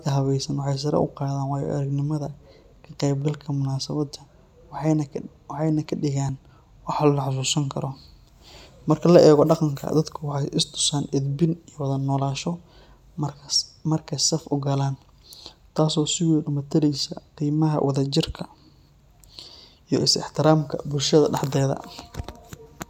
habeysan waxay sare u qaadaan waayo-aragnimada ka qeybgalka munaasabadda waxayna ka dhigaan wax la xasuusan karo. Marka la eego dhaqanka, dadku waxay is tusaan edbin iyo wada noolaansho markay saf u galaan, taas oo si weyn u metelaysa qiimaha wada jirka iyo is ixtiraamka bulshada dhexdeeda.